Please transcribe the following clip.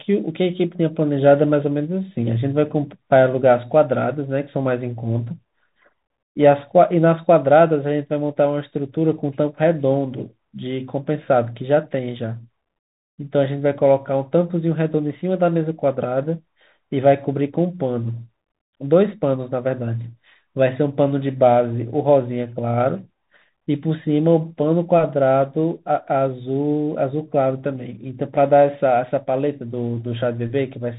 que, o que a equipe tinha planejado é mais ou menos assim. A gente vai, comp- vai alugar as quadradas, né, que são mais em conta. E, as, qua- e nas quadradas a gente vai montar uma estrutura com tampo redondo de compensado, que já tem já. Então a gente vai colocar um tampozinho redondo em cima da mesa quadrada e vai cobrir com um pano. Dois panos, na verdade. Vai ser um pano de base, o rosinha claro, e por cima o pano quadrado a- azul, azul claro também. Então, para dar essa, essa paleta do, do chá de bebê, que vai